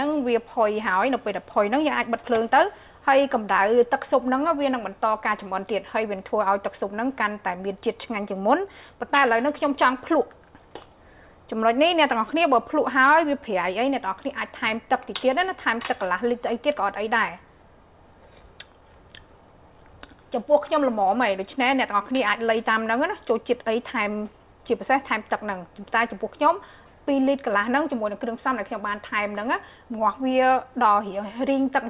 ឹងវាផុយហើយនៅពេលដែលផុយហ្នឹងយើងអាចបិទភ្លើងទៅហើយកម្ដៅទឹកស៊ុបហ្នឹងវានឹងបន្តការចម្អិនទៀតហើយវានឹងធ្វើឲ្យទឹកស៊ុបហ្នឹងកាន់តែមានជាតិឆ្ងាញ់ជាងមុនប៉ុន្តែឥឡូវនេះខ្ញុំចង់ភ្លក់ចំណុចនេះអ្នកទាំងអស់គ្នាបើភ្លក់ហើយវាប្រៃអីអ្នកទាំងអស់គ្នាអាចថែមទឹកតិចទៀតណាថែមទឹកកន្លះលីត្រអីទៀតក៏អត់អីដែរចំពោះខ្ញុំល្មមហីដូច្នេះអ្នកទាំងអស់គ្នាអាចលៃតាមហ្នឹងណាចូលចិត្តអីថែមជាពិសេសថែមទឹកហ្នឹងតែចំពោះខ្ញុំ2លីត្រកន្លះហ្នឹង ជាមួយនឹងគ្រឿងផ្សំដែលខ្ញុំបានថែមហ្នឹងងាស់វាដល់រៀងរីងទឹកប